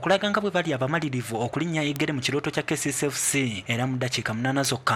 okulaga nga bwe bali abamalirivu okulinnya egere mu kirooto kya kccfc era mu ddakiika 8 zokka